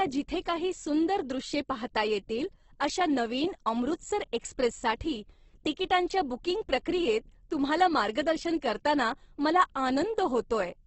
जिथे काही सुंदर दृश्ये पाहता येतील अशा नवीन 'अमृतसर एक्सप्रेस'साठी तिकीटांच्या बुकिंग प्रक्रियेत तुम्हाला मार्गदर्शन करताना मला आनंद होतोय!